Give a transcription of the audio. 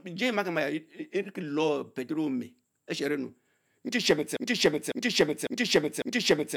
edzi makima ya mins evickie Cor petrol ome otshero nchie Shan-